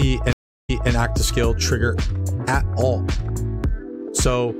see an active skill trigger at all. So